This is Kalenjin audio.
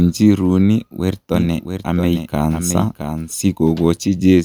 Rooney werto ne amei kansa si kokochi jezi.